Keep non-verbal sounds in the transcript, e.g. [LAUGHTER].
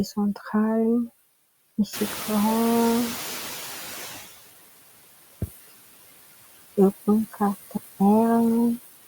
santraly, misy ekran, [NOISE] eo koa karity maira. [HESITATION]